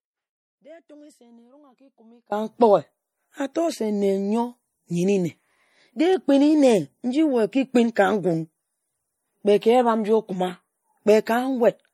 ka mpoi a tor se nne yor n-yeni nne. De-e ekpini-ne nji we oki kpin ka ngun, kpe ka ebam n-ji o-kuma, kpe ka nwut